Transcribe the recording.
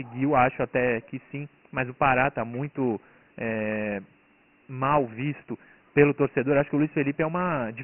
conseguiu, acho até que sim, mas o Pará está muito é, mal visto pelo torcedor. Acho que o Luiz Felipe é uma